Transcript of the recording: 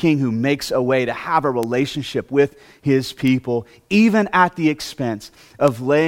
king who makes a way to have a relationship with his people, even at the expense of laying